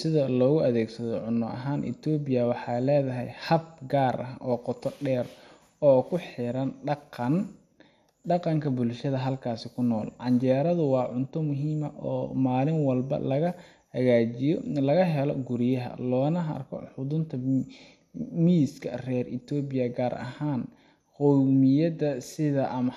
sidha logaadegsado cuno ahan itobiyaa waxay ledahay hab gaar ah oo gotaa deer oo kuhiran daganka bulshadha halkasi kunol, dagankasi wa cunto muxiim ah oo malin walbo lagahagajiyo hagahelo guriyaha miska rer itobia gaar ahan qoymiyada